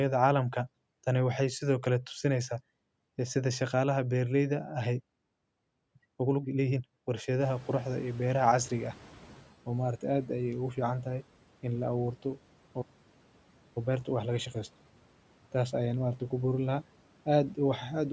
caalamka. Tani waxay sidoo kale tusinaysaa sida shaqaalaha beerleyda ahay ugu logi lehyn warshadaha qurxadda iyo beeraca casriga ah. Maartii aad ayuu u ficnaantahay in la awoorto oo bayrta wax laga shaqeyst, taas ayey maartii ku burno lahaa aad wax aad